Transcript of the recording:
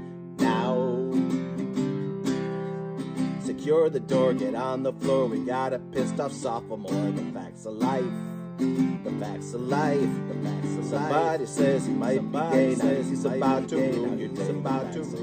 now secure the door, get on the floor. We got a pissed off sophomore. The facts of life, the facts of life. Somebody says he might be gay, now he's about to ruin your day. The facts of